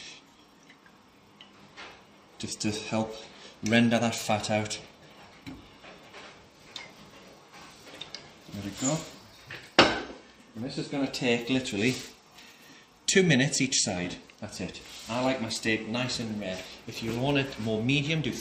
just to help render that fat out. There we go. And this is going to take literally two minutes each side. That's it. I like my steak nice and rare. If you want it more medium, do